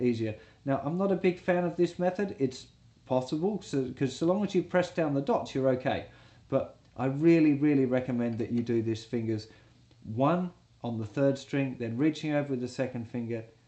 easier. Now I'm not a big fan of this method. It's possible because so long as you press down the dots you're okay. But I really, really recommend that you do this fingers one on the third string, then reaching over with the second finger,